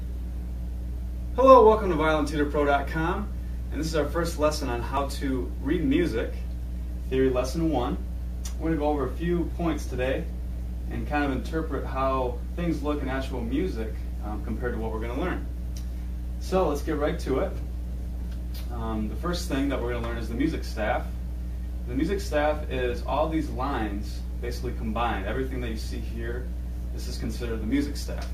Hello, welcome to ViolinTutorPro.com, and this is our first lesson on how to read music, Theory Lesson 1. We're going to go over a few points today and kind of interpret how things look in actual music um, compared to what we're going to learn. So let's get right to it. Um, the first thing that we're going to learn is the music staff. The music staff is all these lines basically combined. Everything that you see here, this is considered the music staff,